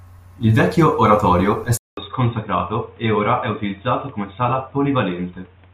Il vecchio oratorio è stato sconsacrato e ora è utilizzato come sala polivalente.